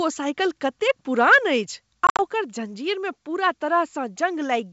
ओ cycle कतेक पुरान अछि आ ओकर जँजीरमे पूरा तरहसँ जंग लागि